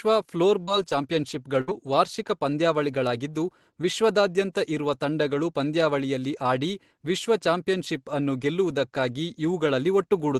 Floorball ಚಾಂಪಿಯನ್ಷಿಪ್ಗಳು ವಾರ್ಷಿಕ ಪಂದ್ಯಾವಳಿಗಳಾಗಿದ್ದು, ವಿಶ್ವದಾದ್ಯಂತ ಇರುವ ತಂಡಗಳು ಪಂದ್ಯಾವಳಿಯಲ್ಲಿ ಆಡಿ ವಿಶ್ವ ಚಾಂಪಿಯನ್ಷಿಪ್ಅನ್ನು ಗೆಲ್ಲುವುದಕ್ಕಾಗಿ ಇವುಗಳಲ್ಲಿ ಒಟ್ಟುಗೂಡುತ್ತವೆ.